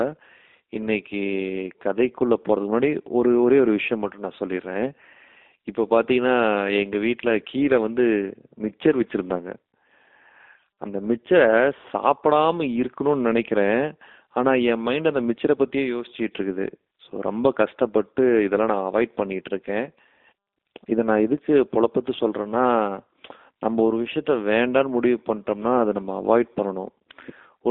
இன்றைக்கி கதைக்குள்ளே போகிறதுக்கு முன்னாடி ஒரு ஒரே ஒரு விஷயம் மட்டும் நான் சொல்லிடுறேன் இப்போ பார்த்தீங்கன்னா எங்கள் வீட்டில் கீழே வந்து மிக்சர் வச்சுருந்தாங்க அந்த மிக்சரை சாப்பிடாமல் இருக்கணும்னு நினைக்கிறேன் ஆனால் என் மைண்ட் அந்த மிக்சரை பற்றியே யோசிச்சிட்ருக்குது ஸோ ரொம்ப கஷ்டப்பட்டு இதெல்லாம் நான் அவாய்ட் பண்ணிகிட்ருக்கேன் இதை நான் எதுக்கு புழப்பத்து சொல்கிறேன்னா நம்ம ஒரு விஷயத்த வேண்டான்னு முடிவு பண்ணிட்டோம்னா அதை நம்ம அவாய்ட் பண்ணணும்